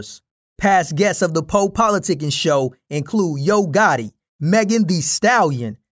Past guests of the Po Politicking Show include Yo Gotti, Megan Thee Stallion,